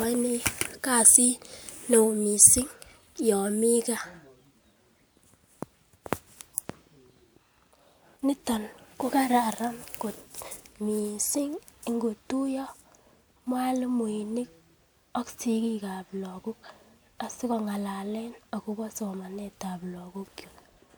kasiit neoo mising yoon mii kaa, niton ko kararan kot mising ko yetuyo mwalimuek ak sigiik ab lagook asikongalalen agobo somanet ab lagook,